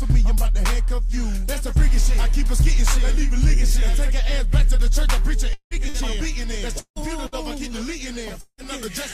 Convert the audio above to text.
for me, I'm about to handcuff you. That's the shit. I keep us getting shit. They even licking shit. I take her ass back to the church. I'm preaching and digging shit. I'm beating it. That's that computer love. I keep deleting it. I'm fucking up the dress